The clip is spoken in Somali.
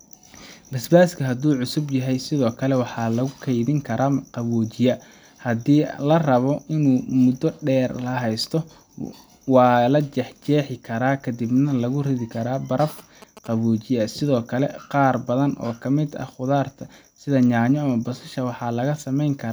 Basbaaska, haddii uu cusub yahay, sidoo kale waxaa lagu kaydin karaa qaboojiyaha. Haddii la rabo in muddo dheer la haysto, waa la jeexjeexi karaa kadibna lagu ridi karaa baraf qaboojiye ah. Sidoo kale, qaar badan oo ka mid ah khudaarta sida yaanyo iyo basbaaska waxaa laga samayn